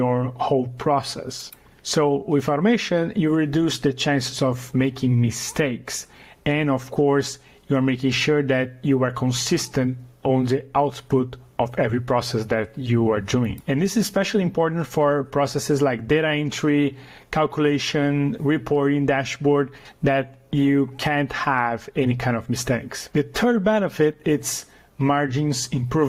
your whole process. So with automation, you reduce the chances of making mistakes. And of course, you are making sure that you are consistent on the output of every process that you are doing. And this is especially important for processes like data entry, calculation, reporting, dashboard that you can't have any kind of mistakes. The third benefit it's margins improvement.